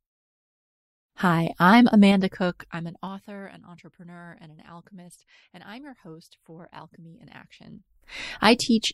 Hi, I'm Amanda Cook. I'm an author, an entrepreneur, and an alchemist, and I'm your host for Alchemy in Action. I teach